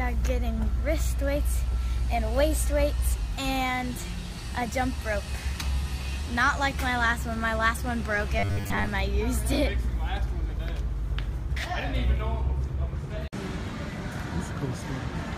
are getting wrist weights and waist weights and a jump rope. Not like my last one. My last one broke every time I used it. I didn't even know it was a cool stuff.